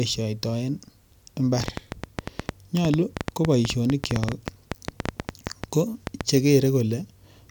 elekiboishoitoen imbar, nyolu ko boishonikiok kochekere koke